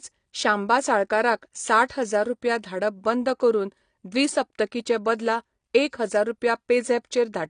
शांबा साळकाराक साठ हजार रुपया धाडप बंद करून द्विसप्तकी चे बदला एक हजार रुपया पेझॅप चेर